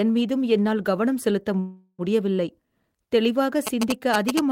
எதன் மீதும் என்னால் கவனம் செலுத்த முடியவில்லை. தெளிவாகச் சிந்திக்க அதிகமாகப்